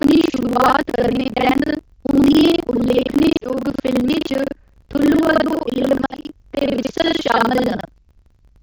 अपनी शुरुआत करने परैंत्त, उं'दियें उल्लेखनेजोग फिल्में च थुल्लुवाधो इलमाई ते व्हिसल शामल न।